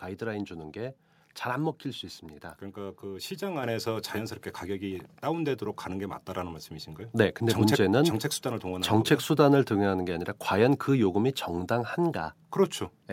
가이드라인 주는 게 잘안 먹힐 수 있습니다. 그러니까 그 시장 안에서 자연스럽게 가격이 다운되도록 가는 게 맞다라는 말씀이신가요? 네, 근데 정책, 문제는 정책 수단을 동원하는 정책 수단을 등용하는 게 아니라 과연 그 요금이 정당한가? 그렇죠.